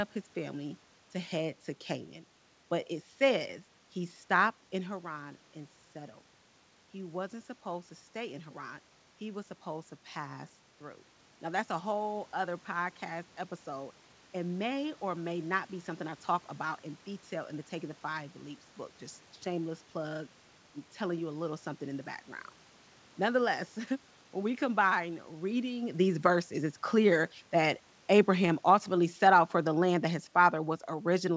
up his family to head to Canaan. But it says he stopped in Haran and settled. He wasn't supposed to stay in Haran, he was supposed to pass through. Now, that's a whole other podcast episode and may or may not be something I talk about in detail in the of the Five Leaps book. Just shameless plug, I'm mm, telling you a little something in the background. Nonetheless, when we combine reading these verses, it's clear that Abraham ultimately set out for the land that his father was originally